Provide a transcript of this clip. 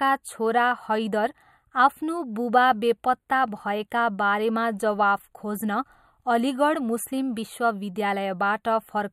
छोरा हैदर आफ्नो बुबा बेपत्ता भएका बारेमा जवाफ खोज्न अलीगढ मुस्लिम विश्वविद्यालयबाट